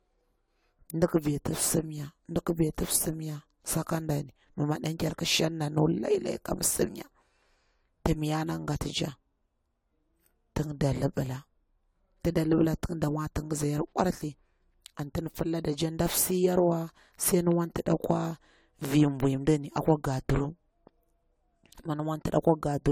mdik beti msimnya sakadani mi madan ker shang ni ɗana nu lailai kan sim nya, ti mayanna ghati toha, tig da libilla tida libila tida mwa tin ngizayaru bwarthi, anti ndi pilalada teha nda msiyarwa sau ɗi mwantiɗa akwa vir bwui mdi ni akwa gadurum, mi dik mwantida akwa gadurum